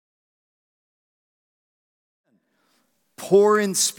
negative. Look at them again poor in